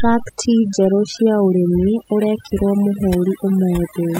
Contracti njerũ cia ũrĩmi ũrekĩrwo mũhũri ũmũthĩ.